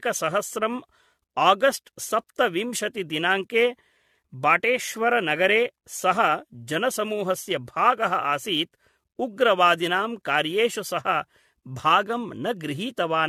एकसहस्रम् आगस्ट् २७ दिनाङ्के बाटेश्वर नगरे सः जनसमूहस्य भागः आसीत्, उग्रवादिनां कार्येषु सः भागं न गृहीतवान्